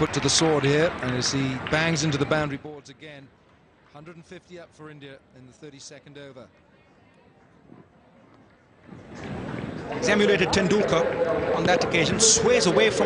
put to the sword here. And as he bangs into the boundary boards again, 150 up for India in the 32nd over. He's emulated Tendulkar on that occasion, sways away from